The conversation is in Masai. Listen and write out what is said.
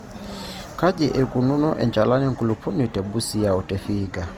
Kaji eikununo enchalan enkulupuoni te Busia o te Vihiga.